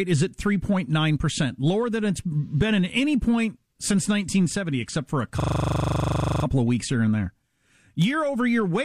is at 3.9%, lower than it's been in any point since 1970, except for a couple of weeks here and there. Year over year wage